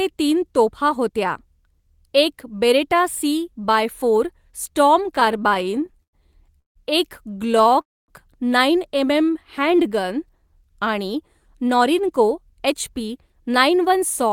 तीन तोफा होत्या, एक Beretta C by four storm carbine, एक ग्लॉक नाईन एमएम हँडगन आणि Norinco HP nine one sawed